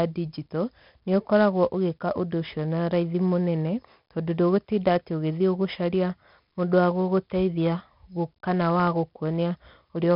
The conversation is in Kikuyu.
ndinjito, nĩ ũkoragwo ũgĩka ũndũ ũcio na raithi mũnene, tondũ ndũgũtinda atĩ ũgĩthiĩ gũcaria mũndũ wa gũgũteithia kana wa gũkuonia ũrĩa